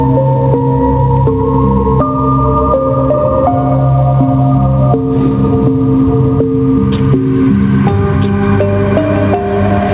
you